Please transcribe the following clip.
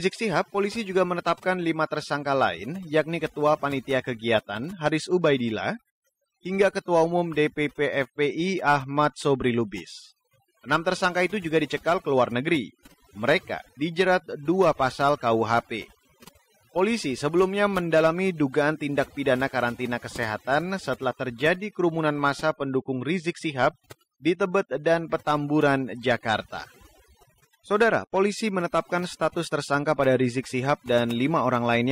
Sihab, polisi juga menetapkan lima tersangka lain, yakni Ketua Panitia Kegiatan Haris Ubaidillah, hingga Ketua Umum DPP FPI Ahmad Sobri Lubis. Enam tersangka itu juga dicekal ke luar negeri. Mereka dijerat dua pasal KUHP. Polisi sebelumnya mendalami dugaan tindak pidana karantina kesehatan setelah terjadi kerumunan massa pendukung Rizik Sihab di Tebet dan Petamburan, Jakarta. Saudara, polisi menetapkan status tersangka pada Rizik Sihab dan lima orang lainnya